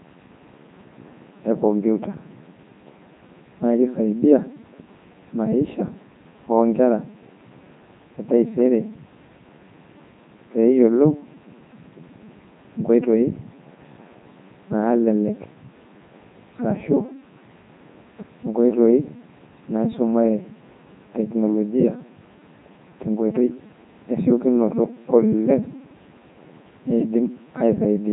enkomputa naa keisaia maaissha etaisere peeyiolou inkoitoi naalelek ashuu inkoitoi naishunare technologia tenkoitoi esiokinoto oleng neidim aisaidia